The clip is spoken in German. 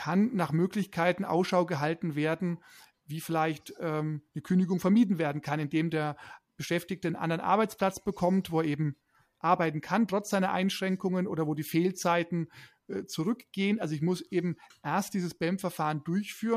kann nach Möglichkeiten Ausschau gehalten werden, wie vielleicht ähm, eine Kündigung vermieden werden kann, indem der Beschäftigte einen anderen Arbeitsplatz bekommt, wo er eben arbeiten kann, trotz seiner Einschränkungen oder wo die Fehlzeiten äh, zurückgehen. Also ich muss eben erst dieses BEM-Verfahren durchführen.